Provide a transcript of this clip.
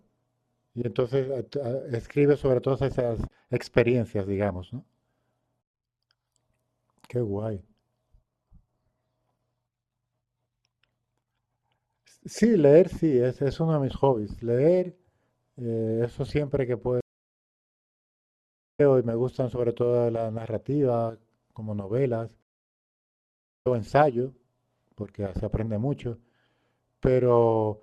Y entonces a- a- escribe sobre todas esas experiencias, digamos, ¿no? Qué guay. Sí, leer sí, es, es uno de mis hobbies. Leer, eh, eso siempre que puedo leo y me gustan sobre todo la narrativa, como novelas, leo ensayo, porque se aprende mucho, pero,